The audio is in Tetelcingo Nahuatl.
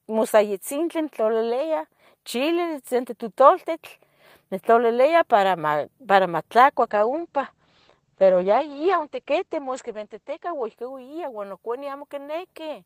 mos sa itzintli intlalilia, chile osente tutoltitl nitlalilia para ma para matlacuaca ompa pero ya iyau ontiquiti mosqui bintitica ihcui iyau ua noconeua amo quiniqui,